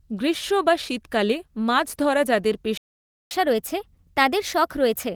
গ্রীষ্ম বা শীতকালে মাছ ধরা যাদের পেশা রয়েছে, তাদের শখ রয়েছে।